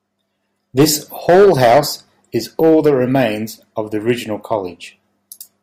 This hall-house is all that remains of the original College.